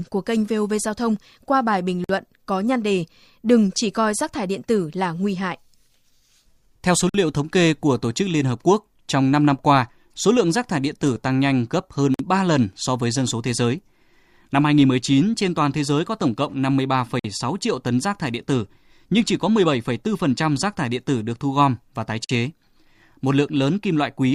của kênh VOV Giao thông qua bài bình luận có nhan đề Đừng chỉ coi rác thải điện tử là nguy hại. Theo số liệu thống kê của Tổ chức Liên Hợp Quốc, trong 5 năm qua, số lượng rác thải điện tử tăng nhanh gấp hơn 3 lần so với dân số thế giới. Năm 2019, trên toàn thế giới có tổng cộng 53,6 triệu tấn rác thải điện tử, nhưng chỉ có 17,4% rác thải điện tử được thu gom và tái chế. Một lượng lớn kim loại quý